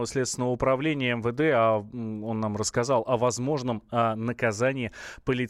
следственного управления МВД. А Он нам рассказал о возможном а, наказании